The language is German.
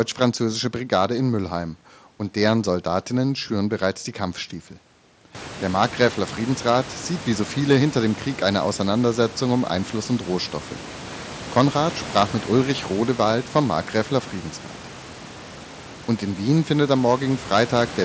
deutsch-französische Brigade in Müllheim und deren Soldatinnen schüren bereits die Kampfstiefel. Der Markgräfler Friedensrat sieht wie so viele hinter dem Krieg eine Auseinandersetzung um Einfluss und Rohstoffe. Konrad sprach mit Ulrich Rodewald vom Markgräfler Friedensrat. Und in Wien findet am morgigen Freitag der